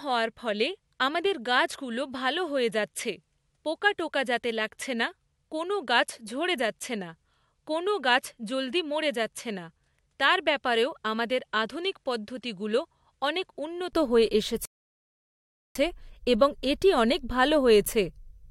হওয়ার ফলে আমাদের গাছগুলো ভালো হয়ে যাচ্ছে। পোকা টোকা যাতে লাগছে না, কোনও গাছ ঝরে যাচ্ছে না, কোনও গাছ জলদি মরে যাচ্ছে না, তার ব্যাপারেও আমাদের আধুনিক পদ্ধতিগুলো অনেক উন্নত হয়ে এসেছে এবং এটা অনেক ভালো হয়েছে।